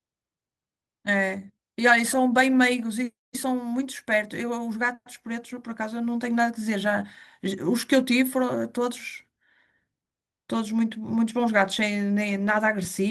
É. E olha, e são bem meigos e são muito espertos. Eu, os gatos pretos, por acaso, eu não tenho nada a dizer. Já, os que eu tive foram todos, todos muito, muitos bons gatos, sem nem, nada agressivo.